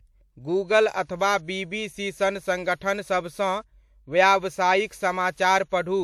Google अथवा BBC सन संगठन सभसँ व्यावसायिक समाचार पढू।